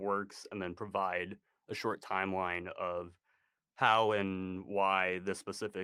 works, and then provide a short timeline of how and why this specific